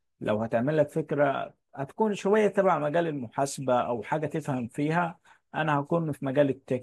لو هتعمل لك فكره هتكون شويه تبع مجال المحاسبه او حاجه تفهم فيها انا هكون في مجال التك